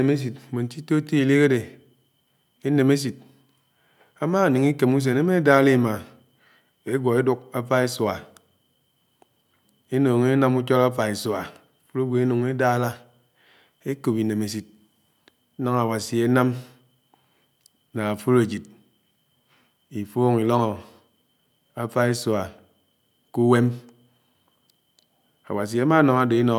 échid mbõn si tó tó udi ádè é nèmèchid. Ámánùñ kém ùsèn émá dálá imáa, égwó é dùk àfà isuá énúñ énám úchọlọ àfà isuá áfud ágwò énúñ édárá, ékóp inèmèchid nághá Áwasi ánám ná áfúd ájid ifúño idóñó àfà isuá k’ùwém. Áwasi ámá nán ádé inó